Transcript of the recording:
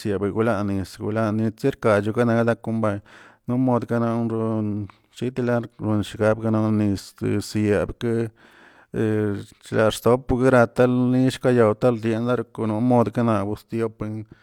yaa biwlaa nez wlaa yetze kacho kanela konbay no mod kan roo shitelan kokn shgnab ganon nis nisyaarke he chla rsopke garata lonillꞌ kayow tal nie nokono modə kana wistiopen